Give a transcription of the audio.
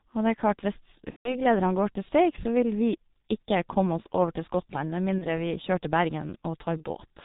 Og det er klart, hvis flygelederne går til streik, så vil vi ikke komme oss over til Skottland med mindre vi kjører til Bergen og tar båt.